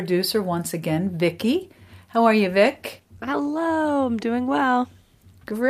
producer once again, Vicki. How are you, Vic? Hello, I'm doing well.